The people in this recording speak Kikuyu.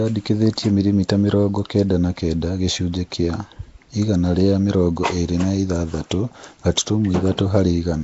yandĩkithirie mirimita mĩrongo kenda na kenda (gĩcunjĩ kĩa igana rĩa mĩrongo ĩrĩ na ithathatũ gaturumo ithatũ harĩ igana)